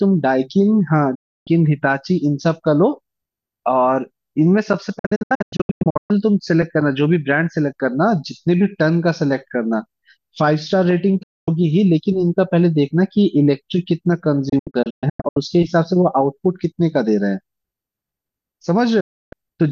तुम डाइकिन हाँ Daikin Hitachi इन सब का लो और इनमें सबसे पहले ना जो भी मॉडल तुम सेलेक्ट करना जो भी ब्रांड सेलेक्ट करना जितने भी टन का सेलेक्ट करना फाइव स्टार रेटिंग लोगे ही लेकिन इनका पहले देखना कि इलेक्ट्रिक कितना कंज्यूम कर रहे हैं और उसके हिसाब से वो आउटपुट कितने का दे रहे हैं समझ रहे तो